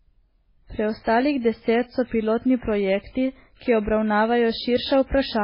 Preostalih deset so pilotni projekti, ki obravnavajo širša vprašanja